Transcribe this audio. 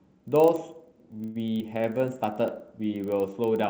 those we haven't started we will slow down